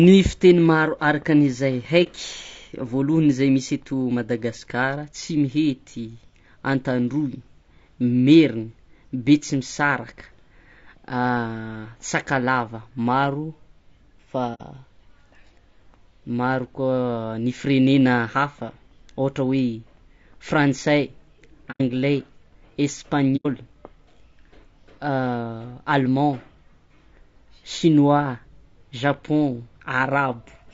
Ny fiteny maro arakan'izay heky: voalohany zay misy eto Madagasikara tsimihety, antandroy, merina betsimisarakan sakalava maro fa maro koa ny firenena hafa ohatra hoe: frantsay, angle, espaniola, aleman, chinois, japon arabo.